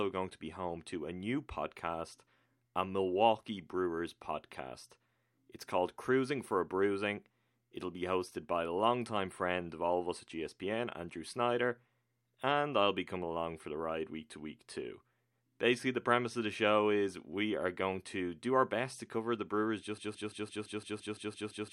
going to be home to a new podcast, a Milwaukee Brewers podcast. It's called Crewsing for a Brewsing. It'll be hosted by a longtime friend of all of us at GSPN, Andrew Snyder, and I'll be coming along for the ride week to week too. Basically, the premise of the show is we are going to do our best to cover the Brewers just